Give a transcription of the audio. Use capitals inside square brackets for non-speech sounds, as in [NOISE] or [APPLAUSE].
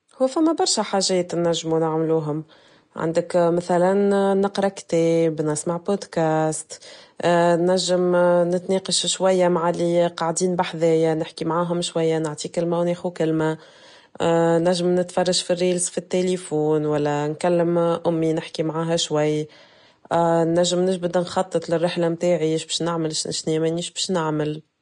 هو فما برشا حاجات ننجمو نعملوهم، عندك [HESITATION] مثلا [HESITATION] نقرا كتاب نسمع بودكاست [HESITATION] ننجم [HESITATION] نتناقش شوية مع اللي قاعدين بحذايا نحكي معاهم شوية نعطي كلمة وناخد كلمة [HESITATION] نجم نتفرج فالريلز فتليفون والا نكلم [HESITATION] أمي نحكي معاها شوي [HESITATION] نجم نيش بدنا نخطط للرحلة متاعي ايش باش نعمل ايش باش نعمل.